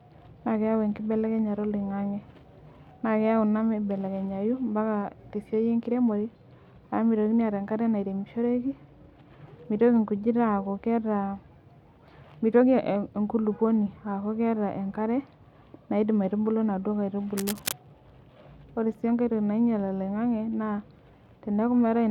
naakeyau enkibelekenyata oloing'ang'e naakeyau naa meibelekenyayu mpaka tesiai enkiremore amu meitokini aata enkata nairemishoreki, meitoki nkujit aaku ketaa, meitoki enkulukuoni aaku keeta enkare naidim aitubulu naduo kaitubulu. Ore sii engai toki nainyal oloing'ang'e naa teneaku meata